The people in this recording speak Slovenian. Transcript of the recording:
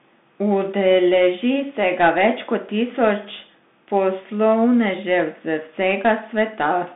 Udeleži se ga več kot tisoč poslovnežev z vsega sveta.